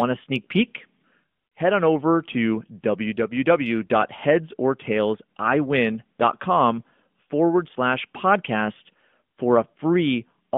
Want a sneak peek? Head on over to www.headsortailsiwin.com forward slash podcast for a free